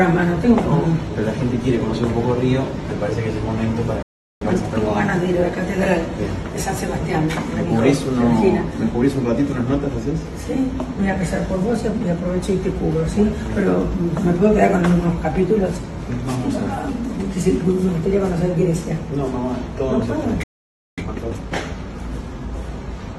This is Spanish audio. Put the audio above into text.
programa, no tengo pero la gente quiere conocer un poco Río. te parece que es el momento para que vayas a mostrarlo. Tengo ganas de ir a la catedral de San Sebastián. ¿Me cubrís, un ratito las notas, haces? Sí, voy a empezar por vos y aprovecho y te cubro, ¿sí? Pero me puedo quedar con algunos capítulos. Vamos a no, mamá, No, mamá, todos todo.